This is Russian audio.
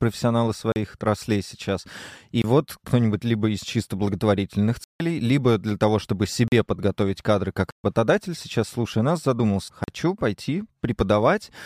профессионалы своих отраслей сейчас. И вот кто-нибудь либо из чисто благотворительных целей, либо для того, чтобы себе подготовить кадры как работодатель, сейчас, слушая нас, задумался, хочу пойти преподавать